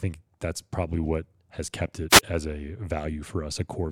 think that's probably what has kept it as a value for us a core